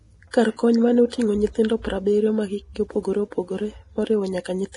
Kar koniy mare otinig'o niyithinido 70 ma hikgi opogore opogore, moriwo niyaka niyithinido